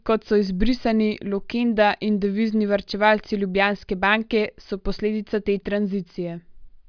kot so izbrisani, Lukenda in devizni varčevalci Ljubljanske banke, so posledica te tranzicije.